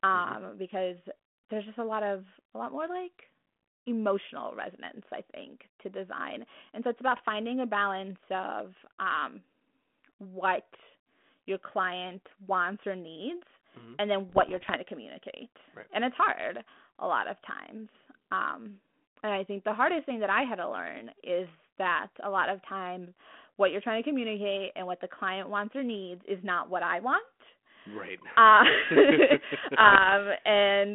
Um, mm-hmm. because there's just a lot of a lot more like emotional resonance I think to design, and so it's about finding a balance of um, what your client wants or needs mm-hmm. and then what you're trying to communicate right. and it's hard a lot of times um, and I think the hardest thing that I had to learn is that a lot of times what you're trying to communicate and what the client wants or needs is not what I want. Right. Uh, um, and